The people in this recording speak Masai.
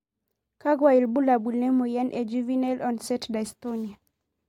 kakwa ibulabul le moyian e juvenile onset dystonia?